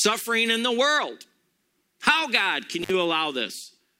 suffering in the world. How, God, can you allow this?